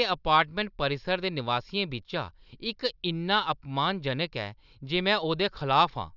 Apartment परिसर दे नवासियें बिच्चा इक इन्ना अपमानजनक ऐ जे में ओह्दे खलाफ आं।